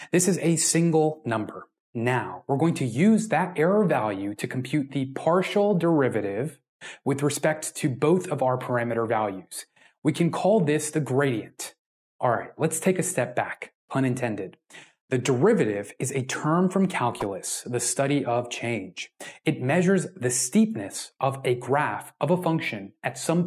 This is a single number. Now, we're going to use that error value to compute the partial derivative with respect to both of our parameter values. We can call this the gradient. All right, let's take a step back, pun intended. The derivative is a term from calculus, the study of change. It measures the steepness of a graph of a function at some